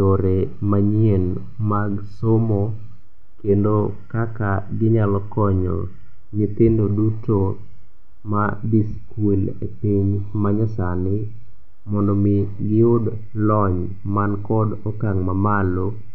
yore manyien mag somo kendo kaka ginyalo konyo nyithindo duto ma dhi skul e piny manyasani mondo omi giyud lony mankod okang' mamalo